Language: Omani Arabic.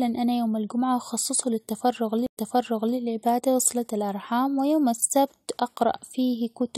أنا يوم الجمعة أخصصه للتفرغ للعبادة وصلة الأرحام ،ويوم السبت أقرأ فيه كتب